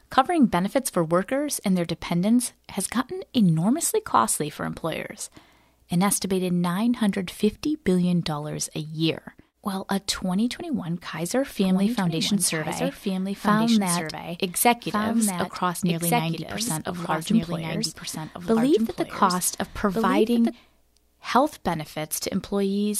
covering benefits for workers and their dependents has gotten enormously costly for employers, an estimated $950 billion a year. Well, a 2021 Kaiser Family Foundation survey found that executives across nearly 90% of large employers believe that the cost of providing health benefits to employees